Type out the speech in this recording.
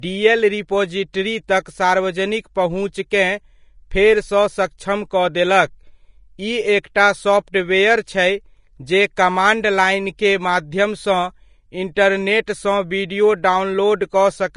DL repository तक सार्वजनिक पहुँचकेँ फेरसँ सक्षम कऽ देलक, ई एकटा सॉफ्टवेयर छै जे कमाण्ड लाइन के माध्यमसँ इंटरनेटसँ वीडियो डाउनलोड कऽ